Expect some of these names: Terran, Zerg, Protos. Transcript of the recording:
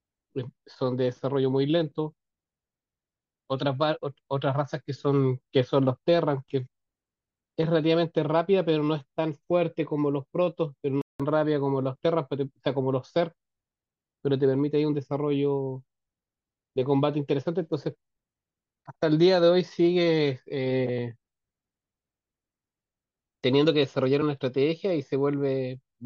eh, son de desarrollo muy lento. Otras, va- ot- otras razas que son, que son los Terran, que es relativamente rápida, pero no es tan fuerte como los Protos, pero no tan rápida como los Terran, pero, o sea, como los Zerg, pero te permite ahí un desarrollo de combate interesante, entonces hasta el día de hoy sigue eh, teniendo que desarrollar una estrategia y se vuelve